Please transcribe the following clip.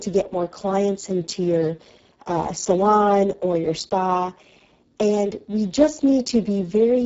to get more clients into your uh, salon or your spa. And we just need to be very